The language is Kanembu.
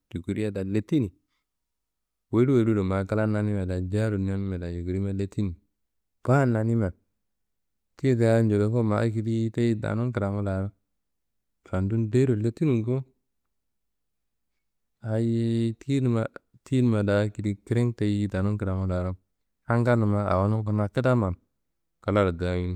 yukuria da lettini. Wori woriro ma klan nanimia da jearo nanimia yukurima lettinimi. Kaan nanimia, tiyi dayi jedekuwo ma akidiyi teyi danunkramo laro fandun dero lettinum bo. Hayiyi tiyinumma da akedi kirin teyi danun kramo laro hangalnumma awonun kuna kidama kla daangimi.